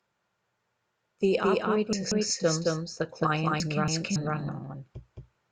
The operating systems the clients can run on.